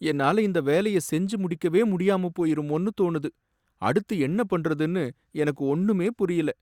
என்னால இந்த வேலைய செஞ்சு முடிக்கவே முடியாம போயிருமோன்னு தோணுது, அடுத்து என்ன பண்றதுன்னு எனக்கு ஒன்னுமே புரியல